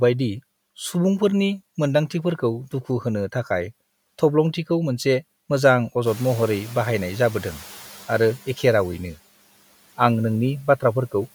नुबाय दि सुबुंफोरनि मोन्दांथिफोरखौ दुखु होनो थाखाय थब्लंथिखौ मोनसे मोजां अजद महरै बाहायनाय जाबोदों आरो एखे रावैनो, आं नोंनि बाथ्राफोरखौ